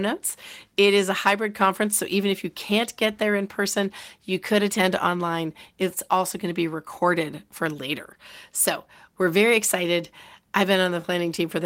notes. It is a hybrid conference, so even if you can't get there in person, you could attend online. It's also going to be recorded for later. So we're very excited. I've been on the planning team for